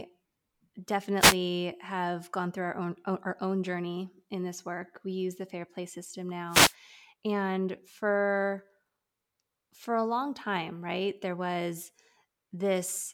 definitely have gone through our own our own journey in this work. We use the fair play system now. And for for a long time, right? There was this